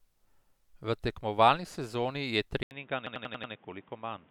V tekmovalni sezoni je treninga nekoliko manj.